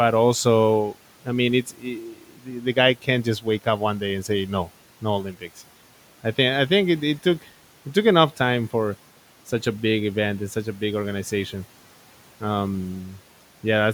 but also, I mean, it's it, the, the guy can't just wake up one day and say no, no Olympics. I think I think it, it took it took enough time for such a big event and such a big organization um, yeah, that's